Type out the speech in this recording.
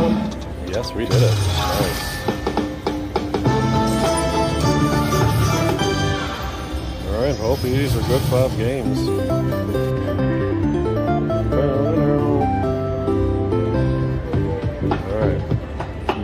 Yes, we did it. Nice. All right, hope these are good five games. All right,